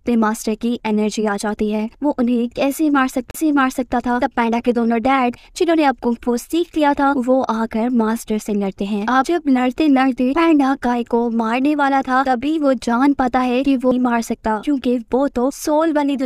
अपने मास्टर की एनर्जी आ जाती है वो उन्हें कैसे मार सकता था तब पांडा के दोनों डैड जिन्होंने अब कुंफू सीख लिया था वो आकर मास्टर से लड़ते हैं अब जब लड़ते लड़ते पांडा काय को मारने वाला था तभी वो जान पाता है की वो मार सकता क्योंकि वो तो सोल वाली